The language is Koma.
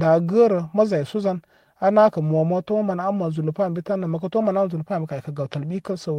dā gəə rə, mə zaysu zan. A nə kə mo ma tomə manə am man zulə pam ən bi tan rə. Mə kə tomə manə am man alu pa ami kə ai kə gawtəl bikəl sawturnw